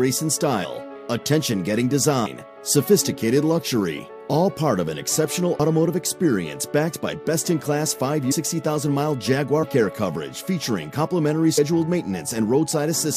grace and style. Attention-getting design, sophisticated luxury, all part of an exceptional automotive experience backed by best-in-class 5-year 60,000-mile Jaguar EliteCare coverage featuring complimentary scheduled maintenance and roadside